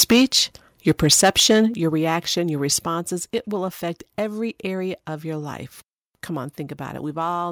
speech, your perception, your reaction, your responses. It will affect every area of your life. Come on, think about it. We've all